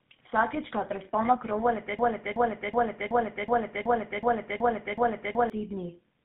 Vsakič, ko je prespal na krovu letečega dni.